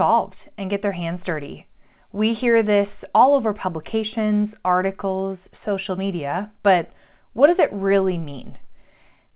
involved and get their hands dirty. We hear this all over publications, articles, social media, but what does it really mean